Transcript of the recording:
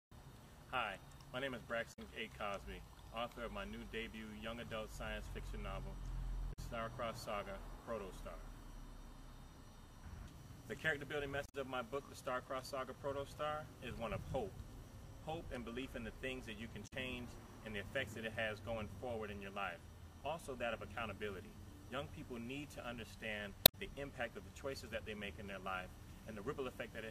Hi, my name is Braxton A. Cosby, author of my new debut young adult science fiction novel, The Star-Crossed Saga, Protostar. The character building message of my book, The Star-Crossed Saga, Protostar, is one of hope. Hope and belief in the things that you can change and the effects that it has going forward in your life. Also that of accountability. Young people need to understand the impact of the choices that they make in their life and the ripple effect that it